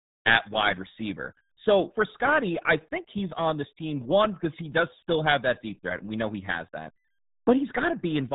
at wide receiver. So for Scotty, I think he's on this team one because he does still have that deep threat, and we know he has that. But he's got to be